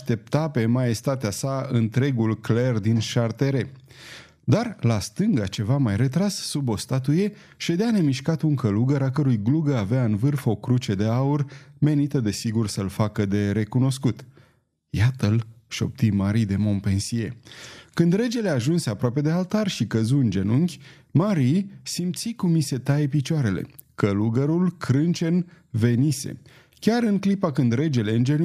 aștepta pe maestatea sa întregul cler din Chartere. Dar, la stânga, ceva mai retras, sub o statuie, ședea nemișcat un călugăr a cărui glugă avea în vârf o cruce de aur, menită de sigur să-l facă de recunoscut. Iată-l, șopti Marie de Montpensier. Când regele ajunse aproape de altar și căzu în genunchi, Marie simți cum mi se taie picioarele. Călugărul crâncen venise. Chiar în clipa când regele